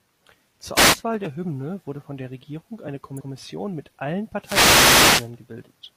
Zur Auswahl der Hymne wurde von der Regierung eine Kommission mit allen Parteivorsitzenden gebildet.